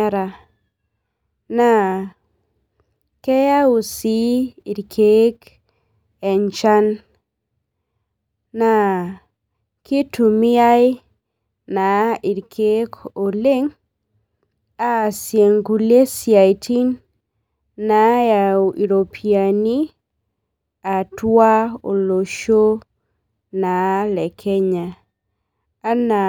na keyau si irkiek enchan na kitumiai irkiek oleng aasie nkulie siatin nayau ropiyani atua olosho le Kenya ana